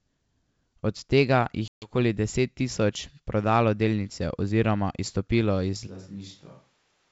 Od tega jih okoli deset tisoč prodalo delnice oziroma izstopilo iz lastništva.